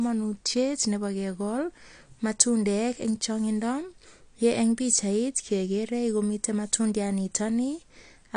kamanutiet nebo kekol matundek en chong'indo ye en pichait kekere komiten matundiat nitok nii